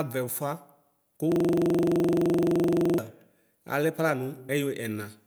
kavɛ ʋfʋa alɛ paa lanʋ ɛyi ɛna